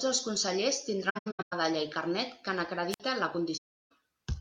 els consellers tindran una medalla i carnet que n'acredite la condició.